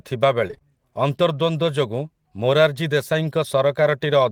ଥିବାବେଳେ, ଅନ୍ତର୍ଦ୍ୱନ୍ଦ୍ୱ ଯୋଗୁଁ ମୋରାର୍‌ଜୀ ଦେଶାଈଙ୍କ ସରକାରଟିର